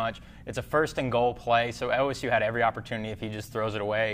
much. It's a first and goal play, so OSU had every opportunity if he just throws it away